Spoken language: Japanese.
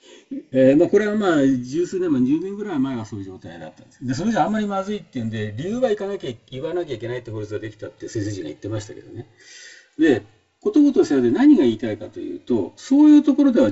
えーまあ、これはまあ十数年前、20年ぐらい前はそういう状態だったんです。で、それじゃあんまりまずいっていうんで、理由は行かなきゃ、言わなきゃいけないって法律ができたって、スイス人が言ってましたけどね。で、ことごとさようで何が言いたいかというと、そういうところでは